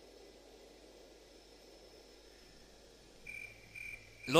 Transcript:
Lol,